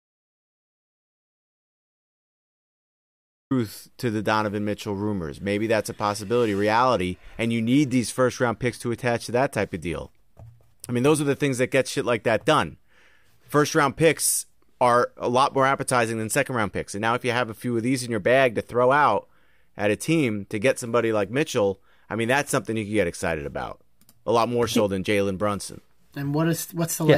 better truth to the Donovan Mitchell rumors. Maybe that's a possibility, reality, and you need these first round picks to attach to that type of deal. I mean, those are the things that get shit like that done. First round picks are a lot more appetizing than second round picks. And now if you have a few of these in your bag to throw out at a team to get somebody like Mitchell, I mean, that's something you can get excited about. A lot more so than Jalen Brunson. And what is what's the yeah.